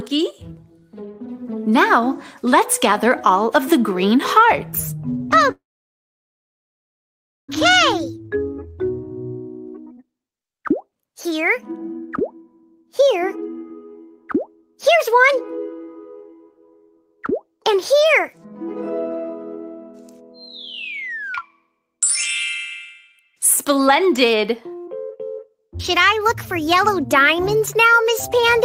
monkey. Now, let's gather all of the green hearts. Okay! Here. Here. Here's one. And here. Splendid! Should I look for yellow diamonds now, Miss